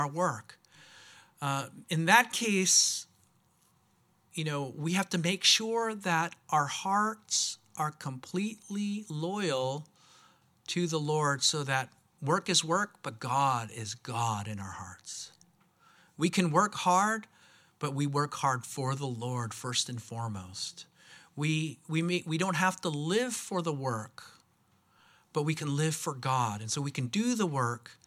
work uh, in that case you know, we have to make sure that our hearts are completely loyal to the Lord so that work is work, but God is God in our hearts. We can work hard, but we work hard for the Lord first and foremost. We, we, may, we don't have to live for the work, but we can live for God. And so we can do the work